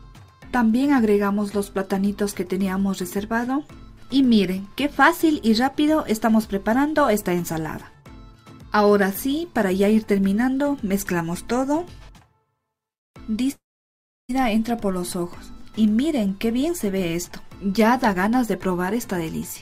También agregamos los platanitos que teníamos reservado. Y miren, qué fácil y rápido estamos preparando esta ensalada. Ahora sí, para ya ir terminando, mezclamos todo Dicen comida entra por los ojos. Y miren qué bien se ve esto. Ya da ganas de probar esta delicia.